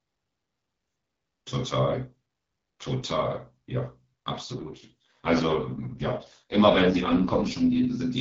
total. Total, ja, absolut. Also, ja, immer wenn sie ankommen, schon die, sind die